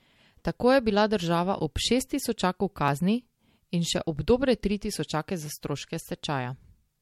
Tako je bila država ob šest tisočakov kazni in še ob dobre tri tisočake za stroške stečaja.